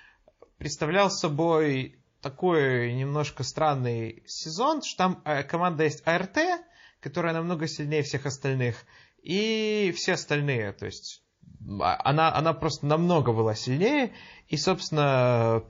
представлял собой такой немножко странный сезон, что там э, команда есть АРТ, которая намного сильнее всех остальных, и все остальные, то есть а, она, она просто намного была сильнее. И, собственно,